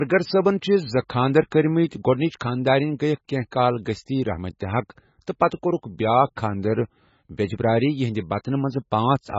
صأبن چھِ زٕ خاندر کٔرؠ مٕتؠ گوڈنِچ خاندارین گٔیکھ کینٛہہ کال گٔژھتٕھے رحمتِ حق تٕہ پتِہ کۄرُکھ بیٛاکھ خاندر ویجبیارِ یہندِ بطنٕہ منٛزٕ پانژ